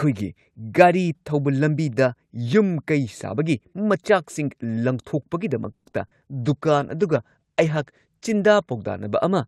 ꯑꯩꯈꯣꯏꯒꯤ ꯒꯥꯔꯤ ꯊꯧꯕ ꯂꯝꯕꯤꯗ ꯌꯨꯝ-ꯀꯩ ꯁꯥꯕꯒꯤ ꯃꯆꯥꯛꯁꯤꯡ ꯂꯪꯊꯣꯛꯄꯒꯤꯗꯃꯛꯇ ꯗꯨꯀꯥꯟ ꯑꯗꯨꯒ ꯑꯩꯍꯥꯛ ꯆꯤꯟꯗꯥ-ꯄꯥꯎꯗꯥꯅꯕ ꯑꯃ